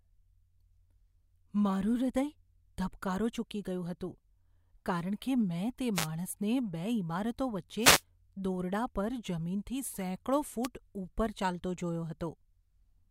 મારું હૃદય ધબકારો ચૂકી ગયું હતું, કારણ કે મેં તે માણસને બે ઇમારતો વચ્ચે દોરડા પર જમીનથી સેંકડો ફૂટ ઉપર ચાલતો જોયો હતો.